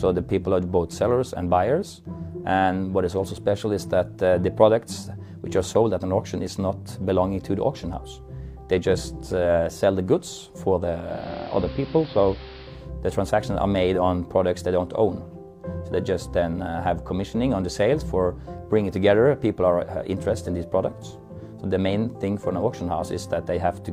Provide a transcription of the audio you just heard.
So the people are both sellers and buyers. And what is also special is that the products which are sold at an auction is not belonging to the auction house. They just uh, sell the goods for the uh, other people, so the transactions are made on products they don't own. So they just then uh, have commissioning on the sales for bringing together uh, people are uh, interested in these products. So the main thing for an auction house is that they have to